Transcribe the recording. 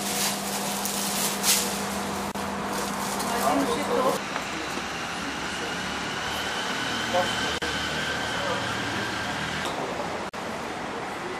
Thank you.